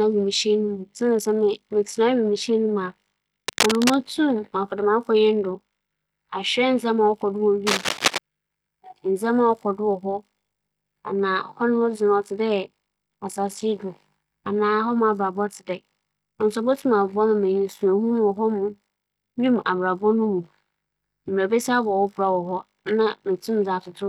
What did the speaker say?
aban kɛse mu kyɛn dɛ mebɛtsena hɛn a wͻdze kͻ wimu kͻhwehwɛ abͻdze nkae a ͻwͻ hͻ no. Siantsir nye dɛ, dɛm efir anaa hɛn yi, minnyim no ho akɛdze pii dɛm ntsi sɛ mokͻ a, musuro dɛ bi nkͻhwɛ a nna mannsan m'ekyir ammba anaa asɛm bi to me a menntum ammba na mbom aban kɛse dze